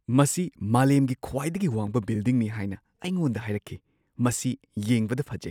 ꯃꯁꯤ ꯃꯥꯂꯦꯝꯒꯤ ꯈ꯭ꯋꯥꯏꯗꯒꯤ ꯋꯥꯡꯕ ꯕꯤꯜꯗꯤꯡꯅꯤ ꯍꯥꯏꯅ ꯑꯩꯉꯣꯟꯗ ꯍꯥꯏꯔꯛꯈꯤ꯫ ꯃꯁꯤ ꯌꯦꯡꯕꯗ ꯐꯖꯩ!